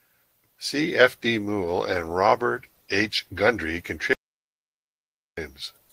C. F. D. Moule and Robert H. Gundry contributed volumes.